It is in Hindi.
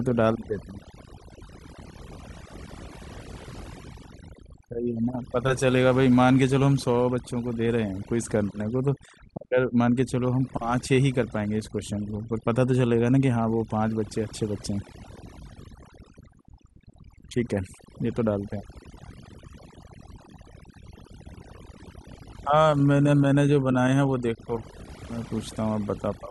तो डाल देते हैं सही है ना पता चलेगा भाई मान के चलो हम सौ बच्चों को दे रहे हैं क्विज करने को तो अगर मान के चलो हम पाँच छः ही कर पाएंगे इस क्वेश्चन को पर पता तो चलेगा ना कि हाँ वो पांच बच्चे अच्छे बच्चे हैं ठीक है ये तो डालते हैं हाँ मैंने मैंने जो बनाए हैं वो देखो मैं पूछता हूँ आप बता